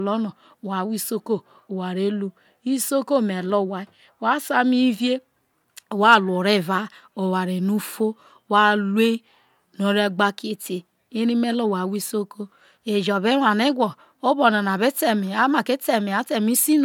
no wha ahwo isoko wha re ru isoko me le owha wha sa ame ho ive wha lu oreva oware no ufo wha ru no re gbakete ere me le owha ahwo isoko ejo mostly